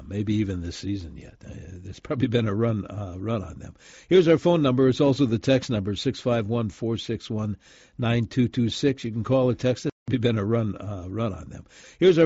maybe even this season yet. Uh, there's probably been a run uh, run on them. Here's our phone number. It's also the text number six five one four six one nine two two six. You can call or text it We've been a run uh, run on them. Here's our